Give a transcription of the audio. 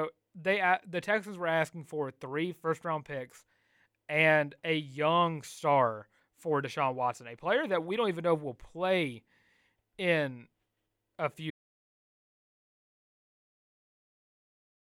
they the Texans were asking for three first round picks and a young star for Deshaun Watson, a player that we don't even know will play in a few